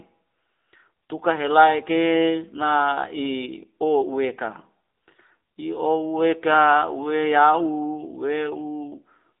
tuka helae ke na i o uweka i o uweka uwe a'u uwe'u